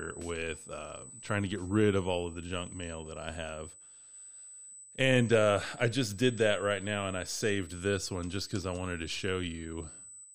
with uh, trying to get rid of all of the junk mail that I have. And uh, I just did that right now and I saved this one just because I wanted to show you.